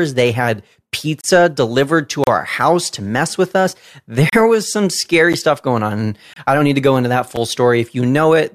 they had pizza delivered to our house to mess with us. There was some scary stuff going on. I don't need to go into that full story. If you know it,